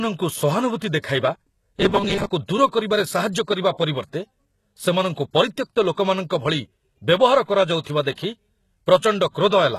ସହାନୁଭୂତି ଦେଖାଇବା ଏବଂ ଏହାକୁ ଦୂର କରିବାରେ ସାହାଯ୍ୟ କରିବା ପରିବର୍ତ୍ତେ, ସେମାନଙ୍କୁ ପରିତ୍ୟକ୍ତ ଲୋକମାନଙ୍କ ଭଳି ବ୍ୟବହାର କରାଯାଉଥିବା ଦେଖି ପ୍ରଚଣ୍ଡ କ୍ରୋଧ ହେଲା।